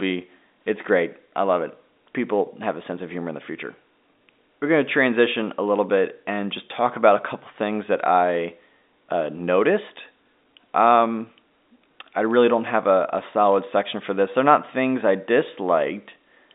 movie. It's great. I love it. People have a sense of humor in the future." We're going to transition a little bit and just talk about a couple things that I uh, noticed. Um, I really don't have a, a solid section for this. They're not things I disliked,